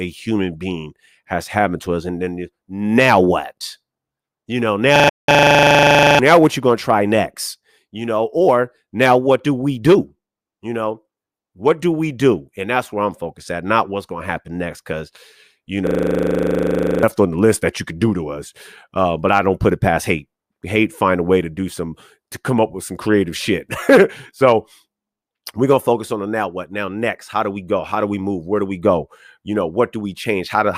a human being has happened to us and then now what you know, now now what you gonna try next? You know, or now what do we do? You know, what do we do? And that's where I'm focused at, not what's gonna happen next, because you left on the list that you could do to us. Uh, but I don't put it past hate. Hate find a way to do some to come up with some creative shit. so we're gonna focus on the now what now next how do we go how do we move where do we go you know what do we change how do,